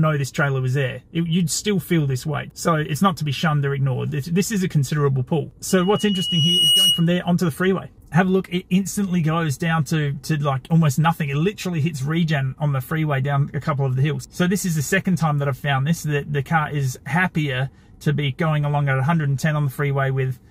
know this trailer was there. It, you'd still feel this weight. So it's not to be shunned or ignored. This, this is a considerable pull. So what's interesting here is going from there onto the freeway have a look, it instantly goes down to, to like almost nothing. It literally hits regen on the freeway down a couple of the hills. So this is the second time that I've found this, that the car is happier to be going along at 110 on the freeway with